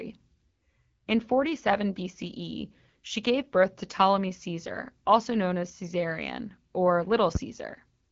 In 47 BCE, she gave birth to Ptolemy Caesar, also known as Caesarion, or Little Caesar.